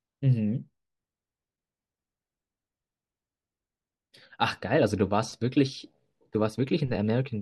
Mhm. Ach geil, also du warst wirklich, du warst wirklich in der American